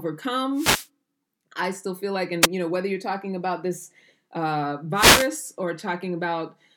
overcome. I still feel like, and you know, whether you're talking about this uh, virus or talking about